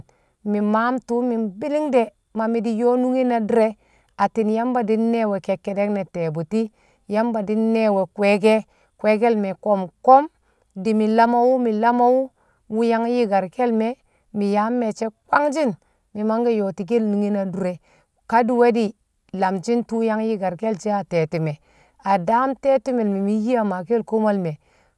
mi̱ maam tṵṵ mi̱ mbi̱li̱ng de̱, ma mi di yo̱o̱ nṵnge na di̱re atti̱n yamba di̱ nne̱e̱we̱ ke̱kkedek ne ti̱ye bṵti̱ yamba di nne̱e̱we̱ kwe̱e̱ke̱, kwe̱e̱ke̱l ko̱m- ko̱m di̱ mi̱ lamo wṵ mi̱ lamo̱ wṵ, wṵ yang yi̱karke̱l me mi yaam me̱cce̱ kwangshi̱n mi̱ mangke̱ yo̱o̱ti̱ke̱l nṵnge na di̱re̱ kadi̱we di̱ lamshi ntu̱ yang yi̱karke̱l she a te̱ti̱me̱ a daam tetimel me mi nyi̱ a maake̱l komal me̱